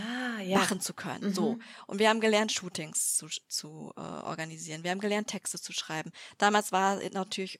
ah, ja. machen zu können. Mhm. So. Und wir haben gelernt, Shootings zu, zu äh, organisieren. Wir haben gelernt, Texte zu schreiben. Damals war natürlich